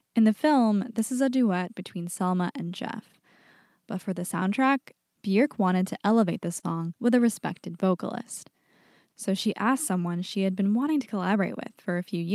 In the film, this is a duet between Selma and Jeff. But for the soundtrack, Björk wanted to elevate the song with a respected vocalist. So she asked someone she had been wanting to collaborate with for a few